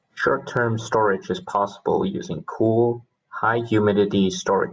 Short-term storage is possible using cool, high-humidity storage